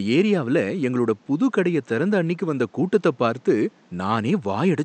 ஏரியாவுல எங்களோட புது கடைய திறந்த அன்னிக்கு வந்த கூட்டத்த பார்த்து நானே வாயடைச்சு